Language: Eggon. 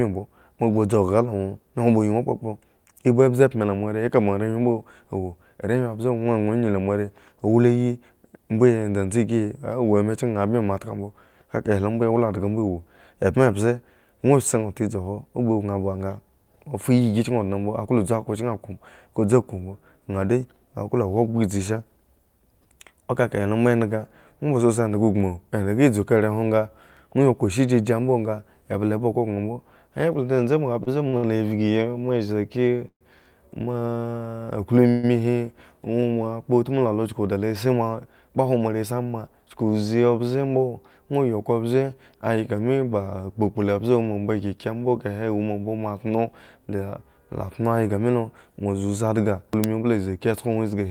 mbo moa ba dzu kha la nwo ŋwo kpha nyun kpopo ibu mbze ppma la moarehwin eka moarehwin mbo awo arehwin mbze won won anyu la moare awliya bwo he dzedze geyi awo ama chiki abmi moa tka mbo ekaka he lo mbo ewla endgha mbo wo ebme mbze ŋwo si nha ta idzi hwo ogbu omba baŋ ba nga a fu yi chu eki dne awo akho chki aku mbo a kli du aku mbo nha de aklo wa oghgha iszi sha ekaka lo mbo endhga ŋwosa si endhga gbo endhga dzu ka are hwon nga ŋwo ya kposhi gi agi mbo nga a bli ba okhro gŋo nga mbo ekplo dzendze moa mbze l vki moa zagi moa a glumihi ŋwo moa kpo utmu la lo uchuku da lo si moa a kpohwo moare a siama chuku uzi mbze mbo msa yi khro mbze ayga me ba kpukplu mbze wo ma mbo kyekye mbo kahe woma mbo moa dno la dno ayga melo moa zi uzi andhga nkliye mbo la zi sko dwo